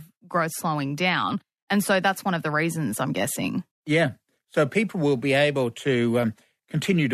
growth slowing down, and so that's one of the reasons I'm guessing. Yeah, so people will be able to um, continue to